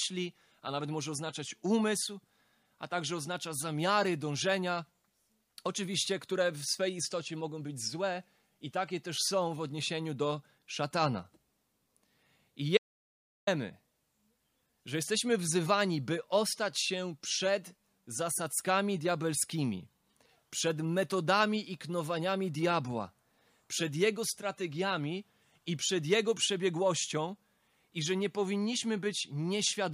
myśli, a nawet może oznaczać umysł, a także oznacza zamiary, dążenia, oczywiście, które w swej istocie mogą być złe i takie też są w odniesieniu do szatana. I rozumiemy, że jesteśmy wzywani, by ostać się przed zasadzkami diabelskimi, przed metodami i knowaniami diabła, przed jego strategiami i przed jego przebiegłością, i że nie powinniśmy być nieświadomi